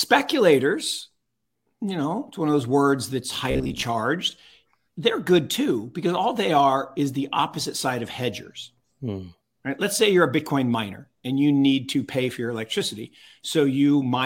Speculators, you know, it's one of those words that's highly charged. They're good too because all they are is the opposite side of hedgers. Hmm. Right? Let's say you're a Bitcoin miner and you need to pay for your electricity, so you mine